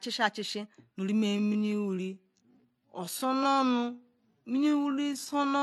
chisi osunnu mini